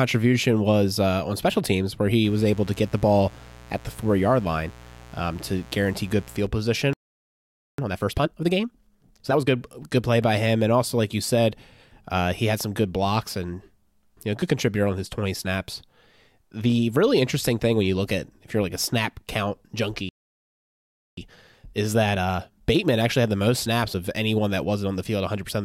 contribution was uh, on special teams, where he was able to get the ball at the four yard line um, to guarantee good field position on that first punt of the game. So that was good, good play by him, and also like you said, uh, he had some good blocks and you know good contributor on his twenty snaps. The really interesting thing when you look at if you're like a snap count junkie is that uh, Bateman actually had the most snaps of anyone that wasn't on the field 100 percent